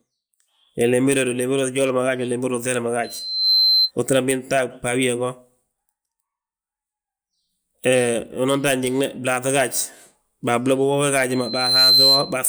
we limbir we ñe húri yaa, limbiri ujooli ma gaaj, limbiri uŧeeli ma gaaj. Utinan bin ta a gbaabiyaa go, he, unan ta a gjiŋne blaaŧi gaaj, baa blob bo gaaji ma, baa haanŧi wo, baa